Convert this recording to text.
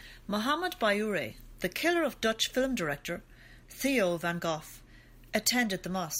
Mohammed Bouyeri the killer of Dutch film director Theo van Gogh attended the mosque.